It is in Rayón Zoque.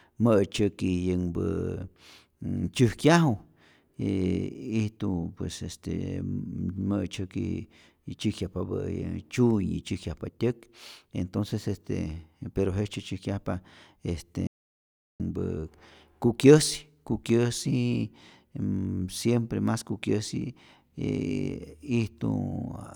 mä'tzyäki yänhpäää tzyäjkyaju e ijtu pues est mä'tzyäki tzyäjkyajpapä'i, tzyunyi tzyäjkyjapa tyäk entonces este pero jejtzye tzyäjkyajpa este yänhpä kukyäjsi, kukyäjsi siempre mas kukyajsi, e ijtu